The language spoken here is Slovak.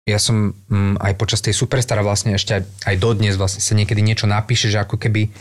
ja som mm, aj počas tej Superstar vlastne ešte aj, aj dodnes vlastne sa niekedy niečo napíše, že ako keby